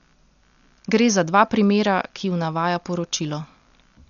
Gre za dva primera, ki ju navaja poročilo.